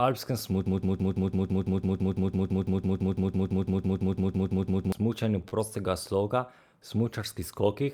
alpskem smučanju, smučanju prostega sloga, smučarskih skokih,